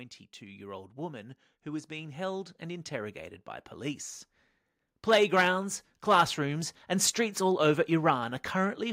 22 year old woman who was being held and interrogated by police. Playgrounds, classrooms, and streets all over Iran are currently